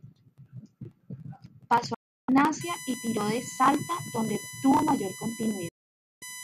Pasó Gimnasia y Tiro de Salta donde tuvo mayor continuidad.